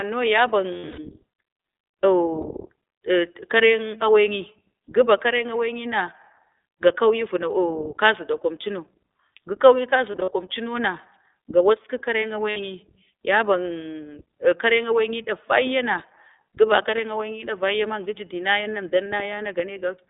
ro ya bak nh, tt, karek awai ny giba kerek awai ne ni na ga kaiyi vana on, kaziɗakan, euno, go kaiyi kaziɗa kəm cuno na ga waski ni ɗevayya na gibba karen awaini ɗavannana, gi ji di nayana, əmdan nayawa na kani